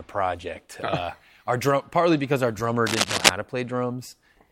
project. Uh, our drum, partly because our drummer didn't know how to play drums,